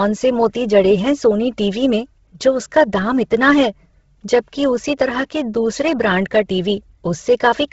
से मोती जड़े हैं सोनी टीवी में जो उसका दाम इतना ज्यादा है? जबकि उसी तरह के दूसरे ब्रांड का टीवी उससे काफी